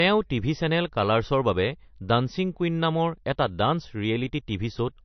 তেওঁ TV channel কালাৰ্ছৰ বাবে ডান্সিং কুইন নামৰ এটা ডান্স ৰিয়েলিটি টিভি শ্ব’ত